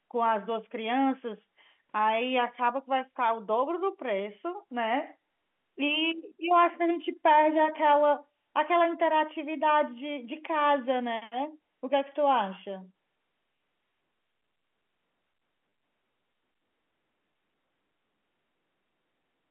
com as duas crianças, aí acaba que vai ficar o dobro do preço, né? E, e eu acho que a gente perde aquela, aquela interatividade de, de casa, né? O que é que tu acha?